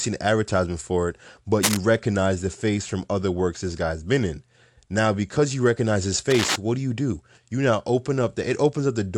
seen an advertisement for it, but you recognize the face from other works this guy's been in. Now, because you recognize his face, what do you do? You now open up the it opens up the